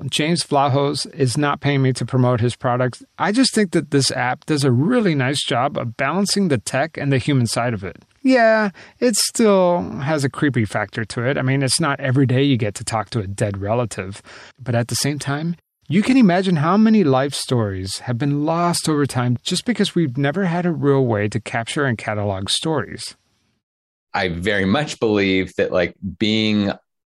James Vlahos is not paying me to promote his products. I just think that this app does a really nice job of balancing the tech and the human side of it. Yeah, it still has a creepy factor to it. I mean, it's not every day you get to talk to a dead relative, but at the same time, you can imagine how many life stories have been lost over time just because we've never had a real way to capture and catalog stories. I very much believe that like being